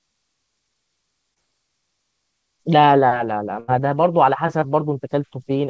لا لا لا لا ما ده برضو على حسب برضو انت كلته فين